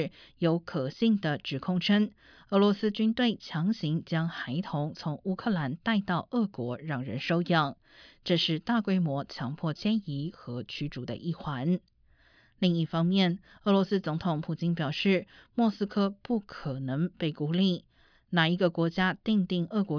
有可信的指控称，俄罗斯军队强行将孩童从乌克兰带到俄国，让人收养，这是大规模强迫迁移和驱逐的一环。另一方面，俄罗斯总统普京表示，莫斯科不可能被孤立。哪一个国家定定俄国